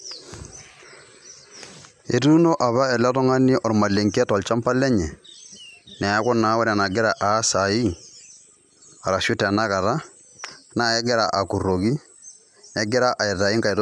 etuuno apa ele tung'ani olmalenke te shamba lenye neaku wore enegira aas saii aashu tanakata neaku akuroki negira aitayu nkaitubulu